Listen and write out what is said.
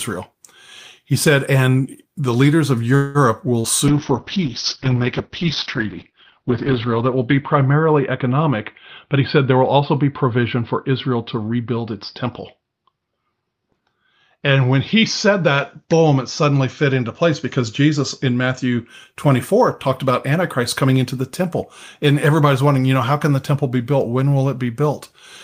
Israel. He said, and the leaders of Europe will sue for peace and make a peace treaty with Israel that will be primarily economic. But he said there will also be provision for Israel to rebuild its temple. And when he said that, boom, it suddenly fit into place because Jesus in Matthew 24 talked about Antichrist coming into the temple. And everybody's wondering, you know, how can the temple be built? When will it be built?